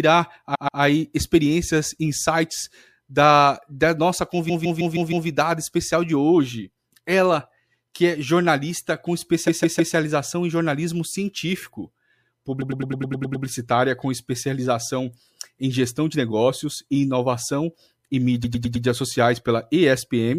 tirar aí experiências, insights da, da nossa convidada especial de hoje. Ela que é jornalista com especialização em jornalismo científico, publicitária com especialização em gestão de negócios e inovação e mídias sociais pela ESPM